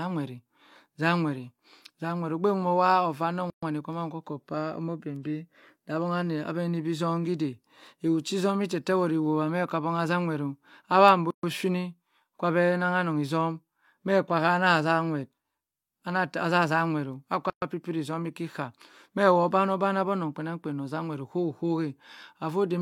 zhanwet, zhanwet eh zhamwet eh, ogbe kha ovanongh danny okho pha omoh bhain bi abeh ni khizhong oddey ewhochizhong imi heh heh ee whowha mhe kha gbon a zhanwet oh awhan bo oshini kwabeh ranghanong izhum mhe kwa anah zhanwet anazhanwet oh mhe kwa pipiri izhom iki kha mhe woh ogban bho onong kpienang kpien ozhanwet okho okho ovoh ddey